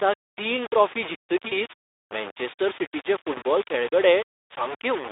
तीन ट्रॉफी जिखतकीच मँचेस्टर सिटीचे फुटबॉल खेळगडे सामके